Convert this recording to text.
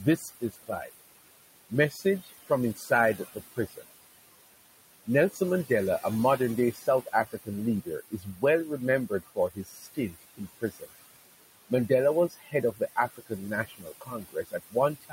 This is Clyde. Message from inside the prison. Nelson Mandela, a modern day South African leader, is well remembered for his stint in prison. Mandela was head of the African National Congress, at one time